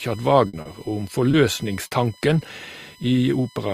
Richard Wagner og om forløsningstanken i operaene